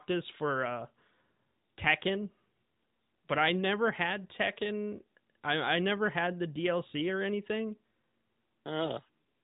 Noctis for uh, Tekken. But I never had Tekken. I, I never had the DLC or anything. Oh.